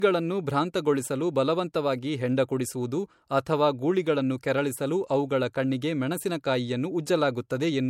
ಗೂಳಿಗಳನ್ನು ಭ್ರಾಂತಗೊಳಿಸಲು ಬಲವಂತವಾಗಿ ಹೆಂಡ ಕುಡಿಸುವುದು ಅಥವಾ ಗೂಳಿಗಳನ್ನು ಕೆರಳಿಸಲು ಅವುಗಳ ಕಣ್ಣಿಗೆ ಮೆಣಸಿನಕಾಯಿಯನ್ನು ಉಜ್ಜಲಾಗುತ್ತದೆ